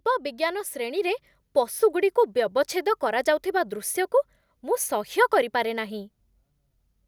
ଜୀବବିଜ୍ଞାନ ଶ୍ରେଣୀରେ ପଶୁଗୁଡ଼ିକୁ ବ୍ୟବଚ୍ଛେଦ କରାଯାଉଥିବା ଦୃଶ୍ୟକୁ ମୁଁ ସହ୍ୟ କରିପାରେ ନାହିଁ।